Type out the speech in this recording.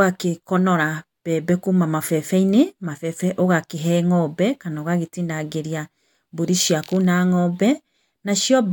ũgagĩkonora mbembe kuma mabebe-inĩ. Mabebe ũgakĩhe ng'ombe, kana ũgagĩtinangĩria mbũri ciaku na ng'ombe, nacio